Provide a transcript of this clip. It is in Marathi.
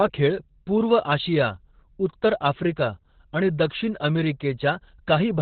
खेळ पूर्व आशिया, उत्तर आफ्रिका आणि दक्षिण अमेरिकेच्या काही